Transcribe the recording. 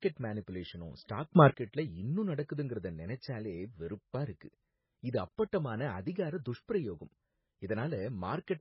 Market மேனிபுலேஷனும் stock மார்கெட்ல இன்னும் நடக்குதுங்குறதை நினைச்சாலே வெறுப்பா இருக்கு. இது அப்பட்டமான அதிகார துஷ்பிரயோகம், இதனால மார்கெட்